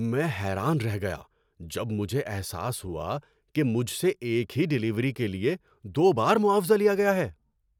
میں حیران رہ گیا جب مجھے احساس ہوا کہ مجھ سے ایک ہی ڈیلیوری کے لیے دو بار معاوضہ لیا گیا ہے!